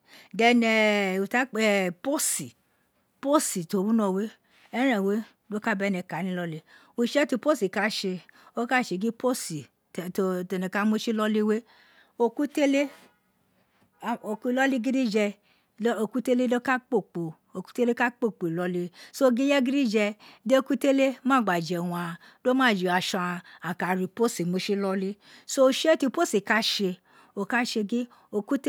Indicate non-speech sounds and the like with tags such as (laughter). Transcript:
Then (hesitation) uran ta kpe iposi, iposi ti o wino we, eren we doka bene kani iloli, utse, ti iposi ka tse o ka tse gin iposi tene ka mu tsi ni iloli we, ekutele do ka kpokpo egutele do ka kpokpo iloli so ineye gidije di ekutele ma gba je urun aghan, do ma je atso aghan aghan ka ra iposi mu tsi ildi so utse ti iposi ka tse, oka tse gin okputele